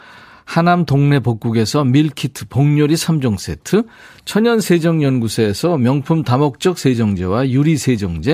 하남 동네 복국에서 밀키트 복요리 3종 세트, 천연세정연구소에서 명품 다목적 세정제와 유리세정제,